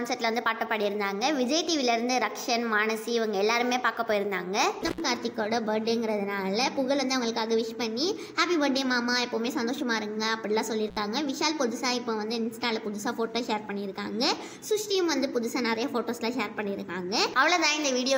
கான்செர்ட்டில் வந்து பாட்டு பாடியிருந்தாங்க விஜய் டிவிலேருந்து ரக்ஷன் மானசி இவங்க எல்லாருமே பார்க்க போயிருந்தாங்க உத்தம் கார்த்திகோட பர்த்டேங்கிறதுனால புகழ் வந்து அவங்களுக்காக விஷ் பண்ணி ஹாப்பி பர்த்டே மாமா எப்போவுமே சந்தோஷமாக இருங்க அப்படிலாம் சொல்லியிருக்காங்க விஷால் புதுசாக இப்போ வந்து இன்ஸ்டாவில் புதுசாக ஃபோட்டோ ஷேர் பண்ணியிருக்காங்க சுஷ்டியும் வந்து புதுசாக நிறைய ஃபோட்டோஸ்லாம் ஷேர் பண்ணியிருக்காங்க அவ்வளோதான் இந்த வீடியோ